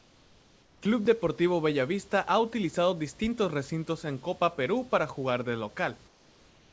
Club Deportivo Bellavista ha utilizado distintos recintos en Copa Perú para jugar de local.